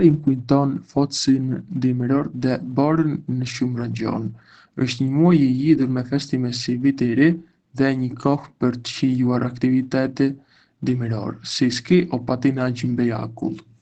më kujton ftohtësinë dimërore dhe borën në shumë rajone. Është një muaj i lidhur me festime si Viti i Ri dhe një kohë për të shijuar aktivitete dimërore, si ski o patinazh mbi akull.